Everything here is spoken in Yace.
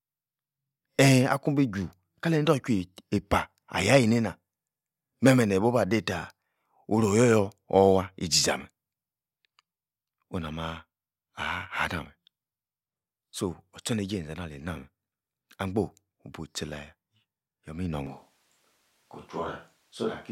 eeeeh akun-bi ju, kalei-endoch-weipah-ayah-eineinah, meh-meh neh-bu-buah deitah oro-yor-yor or-wor-wah izizah meh, onahmah ahanameh so-or-tchorneije enzanah-ali-nah-meh, ankpo-obu-tchi la-yah yomi-norn-gor kor-jwor-orah so-taht